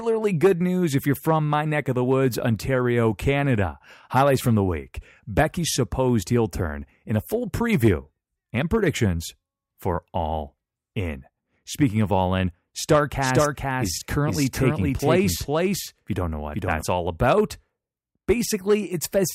good news if you're from my neck of the woods, Ontario, Canada. Highlights from the week Becky's supposed heel turn in a full preview and predictions for All In. Speaking of All In, Starrcast is currently taking place. If you don't know what that's all about, Basically, it's